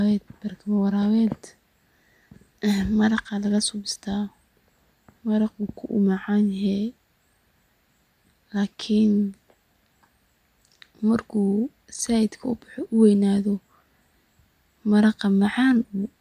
warabeet ee maraqa laga sobistaa, maraq oo kumacnyahay iklni marku saait u weynathoh maraqa macan